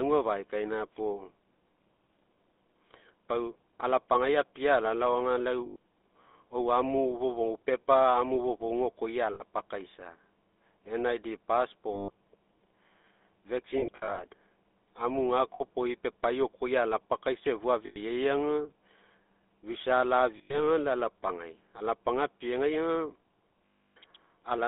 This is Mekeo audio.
afaekaina puo, pau alapagai apie alalao ga, lau eu amu, pepa au amu fofouga oko- alapkaisa. National identification card, passport, vaccine card amu gakoa iopo i oko- i alapakaisa afua, afeiaiga, visa laifiaga, lau alapagai alapagai apiegaigu alao